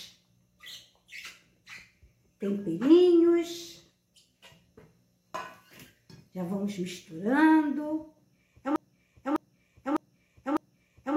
temperinhos. Já vamos misturando. É uma